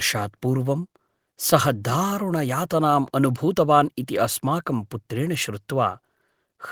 पूर्वं सः दारुणयातनाम् अनुभूतवान् इति अस्माकं पुत्रेण श्रुत्वा